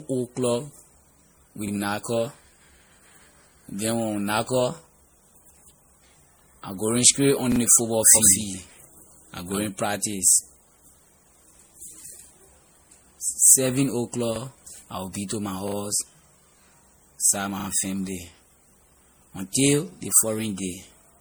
o’clock we knack up then when we knack up I going straight on ley football field I going practice seven o’clock I will be to my house side my family until ley following day.